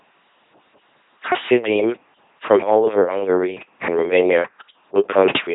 Hasidim from all over Hungary and Romania would come to